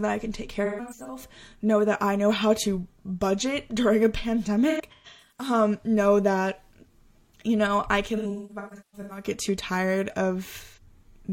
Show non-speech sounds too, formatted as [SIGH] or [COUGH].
that I can take care of myself, know that I know how to budget [LAUGHS] during a pandemic, um, know that, you know, I can live by myself and not get too tired of